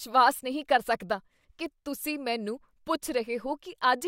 ਵਿਸ਼ਵਾਸ ਨਹੀਂ ਕਰ ਸਕਦਾ ਕੀ ਤੁਸੀਂ ਮੈਨੂੰ ਪੁੱਛ ਰਹੇ ਹੋ ਕੀ ਅੱਜ